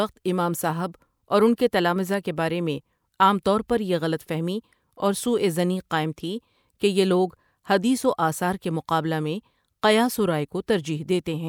وقت امام صاحب اور اُن کے تلامذہ کے بارے میں عام طور پر یہ غلط فہمی اور سوء ظنی قائم تھی کہ یہ لوگ حدیث وآثار کے مقابلہ میں قیاس ورائے کوترجیح دیتے